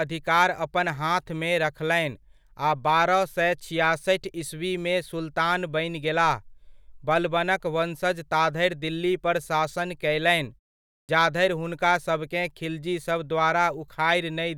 अधिकार अपन हाथमे रखलनि आ बारह सए छियासठि ईस्वीमे सुल्तान बनि गेलाह। बलबनक वंशज ता धरि दिल्ली पर शासन कयलनि, जा धरि हुनकासभकेँ खिलजीसभ द्वारा उखाड़ि नहि